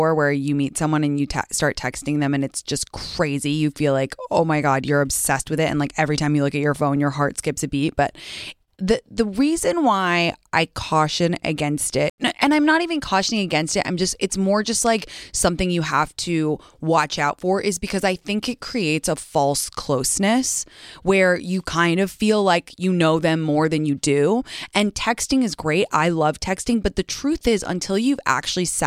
where you meet someone and you te- start texting them and it's just crazy. You feel like, oh my God, you're obsessed with it. And like every time you look at your phone, your heart skips a beat. But the, the reason why I caution against it. And I'm not even cautioning against it. I'm just, it's more just like something you have to watch out for, is because I think it creates a false closeness where you kind of feel like you know them more than you do. And texting is great. I love texting. But the truth is, until you've actually sat